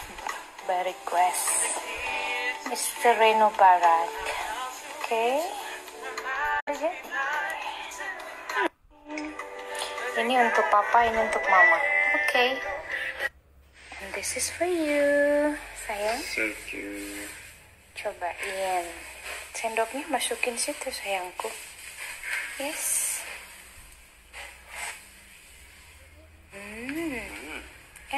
by request Mr. Reno Barat oke Lihat. ini untuk papa ini untuk mama oke okay. and this is for you sayang thank you cobain sendoknya masukin situ sayangku yes hmm.